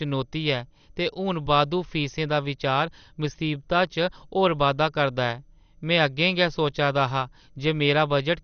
चुनौती ऐ, ते हून बाद्धू फीसें दा बिचार मसीबता च होर बाद्धा करदा ऐ। में अग्गें गै सोचा दा हा जे मेरा बजट